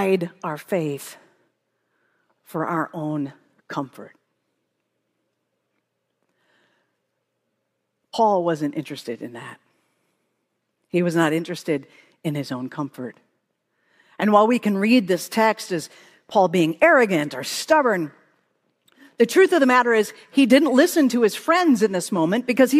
hide our faith for our own comfort. Paul wasn't interested in that. He was not interested in his own comfort. And while we can read this text as Paul being arrogant or stubborn, the truth of the matter is he didn't listen to his friends in this moment because he